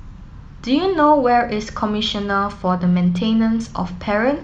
do you know where is Commissioner for the Maintenance of Parents